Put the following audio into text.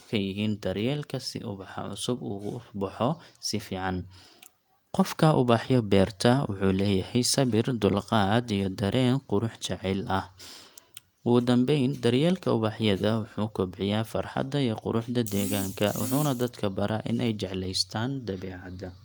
ka yihiin daryeelka si ubaxa cusub uu u baxo si fiican. Qofka ubaxyo beerta wuxuu leeyahay sabir, dulqaad, iyo dareen qurux jecel ah. Ugu dambeyn, daryeelka ubaxyada wuxuu kobciyaa farxadda iyo quruxda deegaanka, wuxuuna dadka baraa in ay jecleystaan dabeecadda.